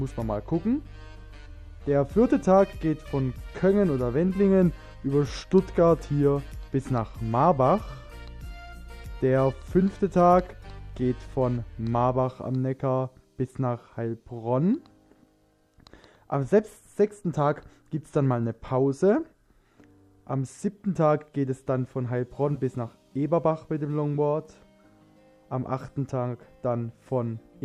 muss man mal gucken. Der vierte Tag geht von Köngen oder Wendlingen über Stuttgart hier bis nach Marbach. Der fünfte Tag geht von Marbach am Neckar bis nach Heilbronn. Aber selbst sechsten Tag gibt es dann mal eine Pause. Am siebten Tag geht es dann von Heilbronn bis nach Eberbach mit dem Longboard. Am achten Tag dann von